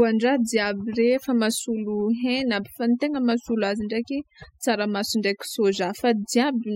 Voandraha jiaby rehefa mahasolo hena aby fa ny tegna mahasolo azy ndraiky tsaramaso ndraiky sôza fa jiaby